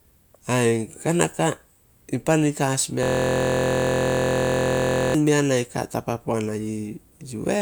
Ain kana ka, in pan i ka as mea mangin mea na tapa puana yu